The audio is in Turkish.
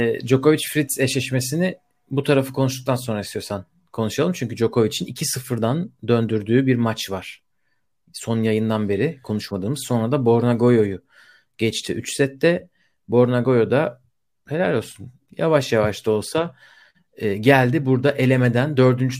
e, Djokovic-Fritz eşleşmesini bu tarafı konuştuktan sonra istiyorsan konuşalım. Çünkü Djokovic'in 2-0'dan döndürdüğü bir maç var. Son yayından beri konuşmadığımız. Sonra da Borna Goyo'yu geçti. 3 sette Borna Goyo da helal olsun. Yavaş yavaş da olsa e, geldi. Burada elemeden dördüncü